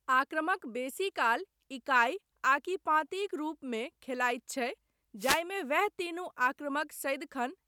आक्रमक बेसीकाल इकाई आकि पाँतिक रूपमे खेलायत छै जाहिमे वैह तीनू आक्रमक सदिखन